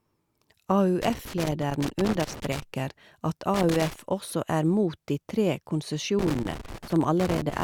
AUF-lederen understreker at AUF også er mot de tre konsesjonene som allerede